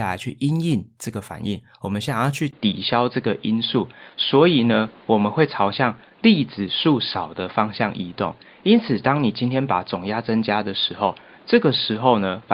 来，去因应这个反应，我们想要去抵消这个因素，所以呢，我们会朝向粒子数少的方向移动。因此，当你今天把总压增加的时候，这个时候呢，